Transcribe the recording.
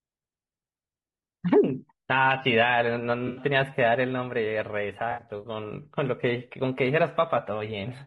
Ah, sí, dale, no, no tenías que dar el nombre re exacto. Con, con lo que, con que dijeras papa, todo bien.